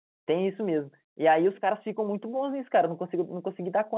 Tem isso mesmo. E aí os caras ficam muito bons nisso, cara. Eu Não consigo, não consegui dar conta